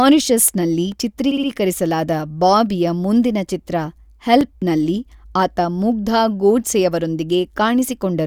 ಮಾರಿಷಸ್‌ನಲ್ಲಿ ಚಿತ್ರೀಕರಿಸಲಾದ ಬಾಬಿಯ ಮುಂದಿನ ಚಿತ್ರ 'ಹೆಲ್ಪ್'ನಲ್ಲಿ ಆತ ಮುಗ್ಧಾ ಗೋಡ್ಸೆಯವರೊಂದಿಗೆ ಕಾಣಿಸಿಕೊಂಡರು.